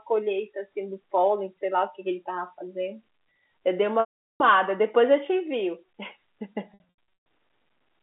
colheita assim, do pólen, sei lá o que que ele estava fazendo. Eu dei uma filmada, depois eu te envio.